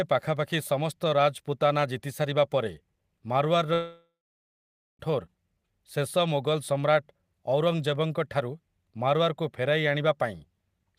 ପାଖାପାଖି ସମସ୍ତ ରାଜ୍‌ପୁତାନା ଜିତିସାରିବା ପରେ, ମାର୍ୱାର୍‌ର ରାଠୋର୍ ଶେଷ ମୋଗଲ ସମ୍ରାଟ ଔରଙ୍ଗଜେବଙ୍କଠାରୁ ମାର୍ୱାର୍‌କୁ ଫେରାଇ ଆଣିବା ପାଇଁ